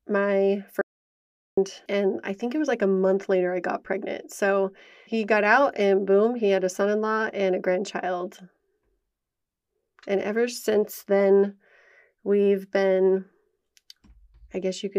my first and I think it was like a month later I got pregnant. So he got out, and boom, he had a son in law and a grandchild. And ever since then, we've been, I guess you could